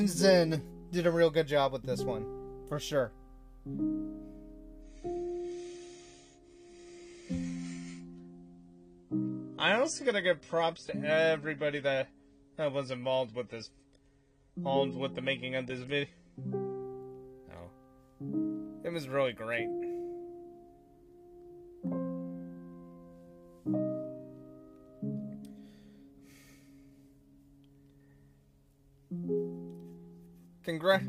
Zen did a real good job with this one. For sure. I also gotta give props to everybody that, that was involved with this, involved with the making of this video. Oh, it was really great. Congrats.